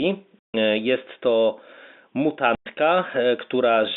Jest to mutantka, e, która